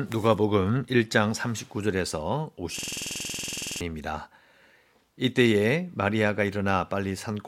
누가복음 1장 39절에서 56절까지 말씀입니다. 이때에 마리아가 일어나 빨리 산골로